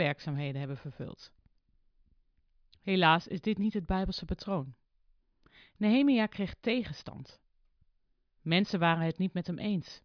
werkzaamheden hebben vervuld. Helaas is dit niet het Bijbelse patroon. Nehemia kreeg tegenstand. Mensen waren het niet met hem eens.